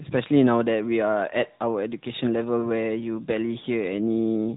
especially now that we are at our education level where you barely hear any